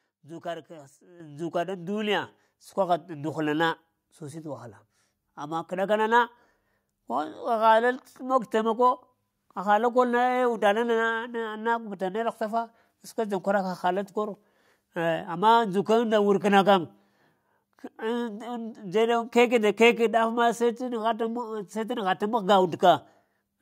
dzukarka dzukaɗ aŋ duniya səkwogha nduhulna susi tə wahala, amma koɗakana na haha la təmog taimako, haha la kor eh undaɗa nana na bata naira hutafa a səkwa dzankwaraka ha lat koro, eh amma dzukaŋ wurk'na kəm dzeɗ aŋ pege ɗaf-ma sa tə nəghata maliga uvdaka